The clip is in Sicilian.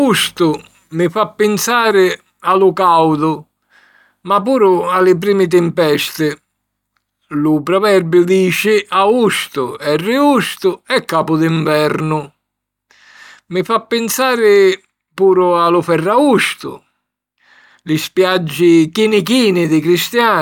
agustu mi fa pinsari a lu càudu ma puru a li primi timpesti; lu proverbiu dici "Agustu e rigustu è capu di nvernu". Mi fa pinsari a lu Ferragustu, li spiaggi chini chini di cristiani,